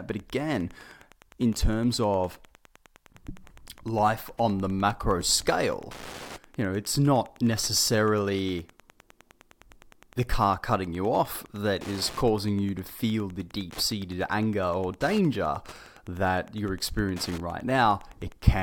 that. But again, in terms of life on the macro scale, you know, it's not necessarily the car cutting you off that is causing you to feel the deep seated anger or danger that you're experiencing right now. It